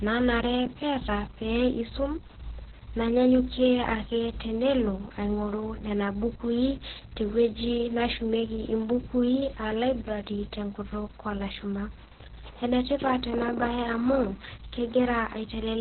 naanare pee eata pee eisum, nainyanyukie ake tenelo aing'oru nena bukui tte ewuji nashumieki imbuukui aa library te enkutuk oo ilashumba. Enetipat ena baye amu, kegira aitelelek